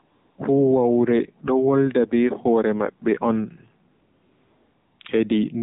Hoowore ɗo wolda bee hoore maɓɓe on hedi